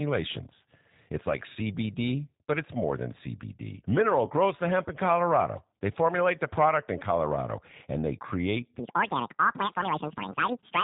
formulations. It's like CBD but it's more than CBD. Mineral grows the hemp in Colorado. They formulate the product in Colorado and they create these organic, all plant formulations for anxiety, stress,